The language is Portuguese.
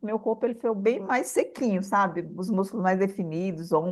meu corpo ele foi bem mais sequinho, sabe? Os músculos mais definidos, ombro,